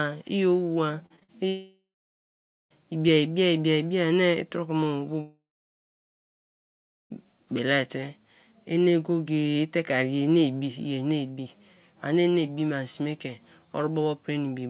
i owua, i i bi-ai ibi-i ani troko me bo beleai te ene go-go-e i teke i ene ibi, i ene ibi ani ene-ibi me ani sme ke orubo bo pri na ibi